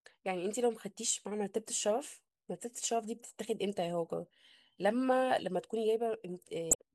يعني انتي لو مخدتيش مع مرتبه الشرف مرتبه الشرف دي بتتاخد امتى يا هاجر لما لما تكوني جايبه امت- آه،